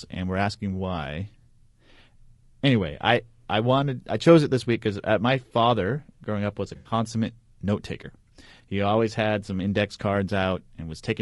and we're asking why. Anyway, I I wanted I chose it this week because uh, my father growing up was a consummate note taker. He always had some index cards out and was taking